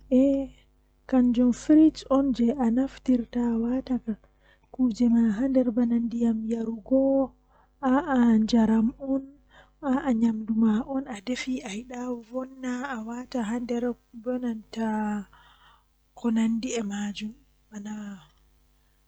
Demngal mi burdaa yiduki mi waawa kanjum woni arabre, mi yidi mi waawa arabre masin ngam bo kowadi tomi yahi lesde arab en do mi wolwa be arabre mi faama be be faama mi nden haa jangugo qur'anu bo tomi don janga mi anda ko mi jangata nden